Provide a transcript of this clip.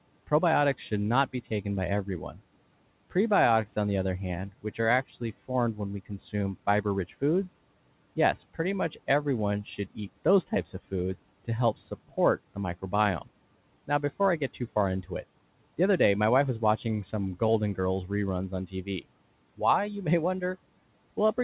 Probiotics should not be taken by everyone. Prebiotics, on the other hand, which are actually formed when we consume fiber rich foods, Yes, pretty much everyone should eat those types of foods to help support the microbiome. Now, before I get too far into it, the other day my wife was watching some Golden Girls reruns on TV. Why, you may wonder? Well, it brings